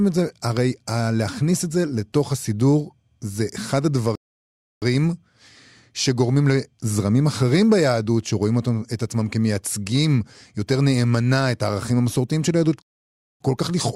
את זה. הרי אה, להכניס את זה לתוך הסידור זה אחד הדברים... שגורמים לזרמים אחרים ביהדות, שרואים אותם, את עצמם כמייצגים יותר נאמנה את הערכים המסורתיים של היהדות, כל כך